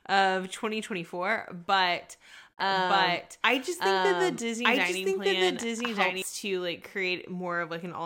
of 2024. But um, I just think that the Disney dining plan helps to like create more of like an